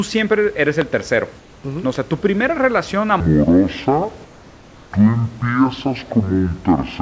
siempre eres el tercero. O sea, tu primera relación amorosa, tú empiezas como un tercero.